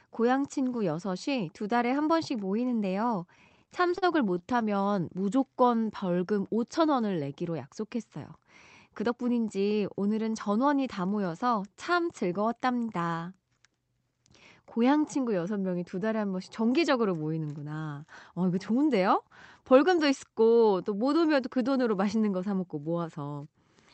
고향 친구 6이 두 달에 한 번씩 모이는데요. 참석을 못하면 무조건 벌금 5천원을 내기로 약속했어요. 그 덕분인지 오늘은 전원이 다 모여서 참 즐거웠답니다. 고향 친구 6명이 두 달에 한 번씩 정기적으로 모이는구나. 어, 이거 좋은데요? 벌금도 있고, 또 못 오면 또그 돈으로 맛있는 거 사먹고 모아서.